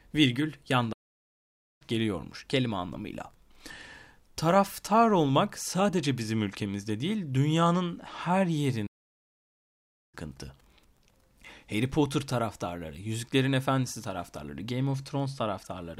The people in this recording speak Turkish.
virgül yandaş geliyormuş kelime anlamıyla taraftar olmak sadece bizim ülkemizde değil, dünyanın her yerinde sıkıntı. Harry Potter taraftarları, Yüzüklerin Efendisi taraftarları, Game of Thrones taraftarları,